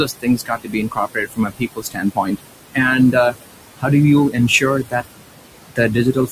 those things got to be incorporated from a people standpoint. And uh, how do you ensure that the digital